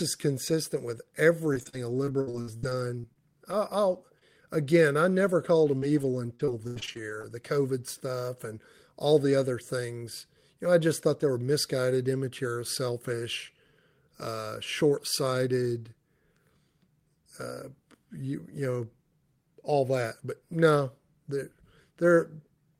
is consistent with everything a liberal has done. I'll, I'll again, I never called them evil until this year, the COVID stuff and all the other things. You know, I just thought they were misguided, immature, selfish, uh, short-sighted, uh, you you know, all that. But no, there there